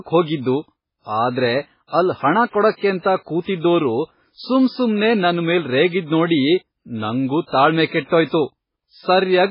ಹೋಗಿದ್ದು, ಆದ್ರೆ ಅಲ್ಲ್ ಹಣ ಕೊಡಕ್ಕೇಂತ ಕೂತಿದ್ದೋರು ಸುಮ್ಸುಮ್ನೇ ನನ್ಮೇಲ್ ರೇಗಿದ್ನೋಡಿ ನಂಗೂ ತಾಳ್ಮೆ ಕೆಟ್ಟೋಯ್ತು, ಸರ್ಯಾಗ್